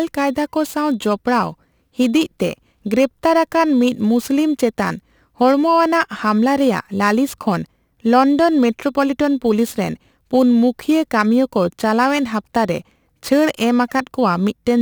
ᱟᱞᱼᱠᱟᱭᱫᱟ ᱠᱚ ᱥᱟᱣ ᱡᱚᱯᱚᱲᱟᱣ ᱦᱤᱸᱫᱤᱡ ᱛᱮ ᱜᱨᱮᱯᱛᱟᱨ ᱟᱠᱟᱱ ᱢᱤᱫ ᱢᱩᱥᱞᱤᱢ ᱪᱮᱛᱟᱱ ᱦᱚᱲᱢᱚᱣᱟᱱᱟᱜ ᱦᱟᱢᱞᱟ ᱨᱮᱭᱟᱜ ᱞᱟᱹᱞᱤᱥ ᱠᱷᱚᱱ ᱞᱚᱱᱰᱚᱱ ᱢᱮᱴᱨᱳᱯᱚᱞᱤᱴᱚᱱ ᱯᱩᱞᱤᱥ ᱨᱮᱱ ᱯᱩᱱ ᱢᱩᱠᱷᱭᱟᱹ ᱠᱟᱹᱢᱤᱭᱟᱹ ᱠᱚ ᱪᱟᱞᱟᱣᱮᱱ ᱦᱟᱯᱛᱟ ᱨᱮ ᱪᱷᱟᱹᱲᱮ ᱮᱢ ᱟᱠᱟᱫ ᱠᱚᱣᱟ ᱢᱤᱫᱴᱮᱱ